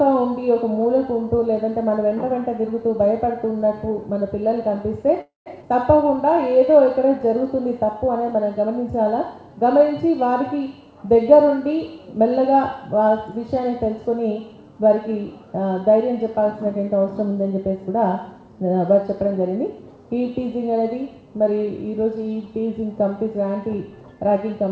ఉండి ఒక మూలకు ఉంటూ లేదంటే మన వెంట వెంట తిరుగుతూ భయపడుతున్నట్టు మన పిల్లలు కనిపిస్తే తప్పకుండా ఏదో ఇక్కడ జరుగుతుంది తప్పు అనేది మనం గమనించాలా గమనించి వారికి దగ్గరుండి మెల్లగా విషయాన్ని తెలుసుకొని వారికి ధైర్యం చెప్పాల్సినటువంటి అవసరం ఉందని చెప్పేసి కూడా వారు చెప్పడం జరిగింది ఈ టీజింగ్ అనేది మరి ఈరోజు ఈ టీజింగ్ కంపెనీస్ లాంటి ర్యాగింగ్